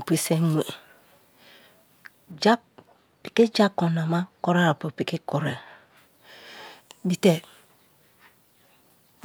apu isa muè ja pu piki ja koina ma kori apu piki koriè